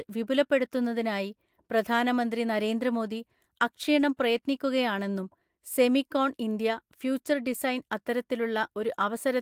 വിപുലപ്പെടുത്തുന്നതിനായി പ്രധാനമന്ത്രി നരേന്ദ്ര മോദി അക്ഷീണം പ്രയത്നിക്കുകയാണെന്നും സെമിക്കോൺഇന്ത്യ ഫ്യൂച്ചർ ഡിസൈൻ അത്തരത്തിലുള്ള ഒരു അവസരത്തെ